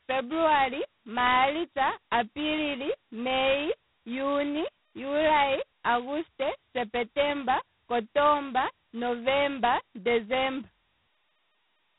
febuluali, malitsa, apilili, mei, juni, juli, aguste, sepetemba, okotomba, novemba, decemba